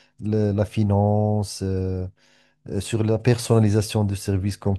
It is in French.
la, la finance, euh, euh, sur la personnalisation de services, comme